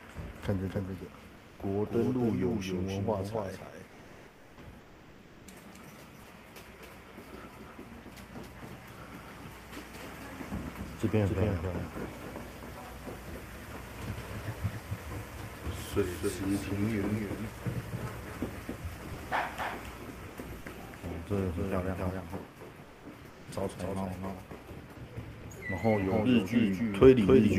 看这个。国登陆有形文化彩，这边很漂亮，水池庭园，哦，这很漂亮哦，招财猫，然后有日剧推理日剧